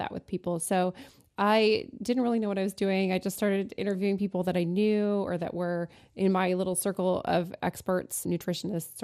that with people. So I didn't really know what I was doing. I just started interviewing people that I knew or that were in my little circle of experts, nutritionists